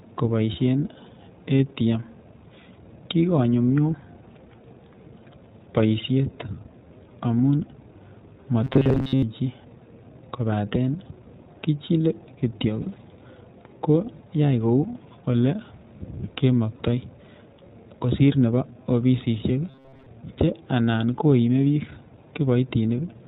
koboisien Automated Teller Machine kokonyumnyum boisiet amun motelenjin chii kobaten kichile kityo koyai kou elekekoktoi kosir nebi ofisisiek ih che anan koime biik kiboitinik